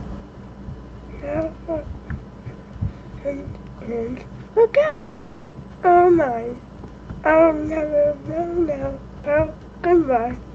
Now and, and look out! Oh my, I'll never know now. Oh, goodbye.